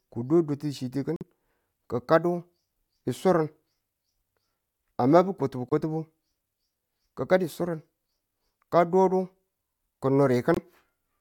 ki̱ du dutuchitu kin, kị kadu ng chur a mabu kwatubu kwatubu ki̱kadi swar ka dodu ki̱ nurikin